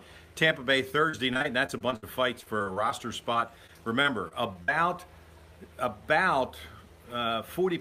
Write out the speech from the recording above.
Tampa Bay Thursday night, and that's a bunch of fights for a roster spot. Remember, about about 40%